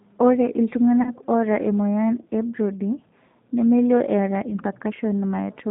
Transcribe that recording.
Ore iltung'anak oata emuoyian eBrody nemelio eata empercussion myotonia.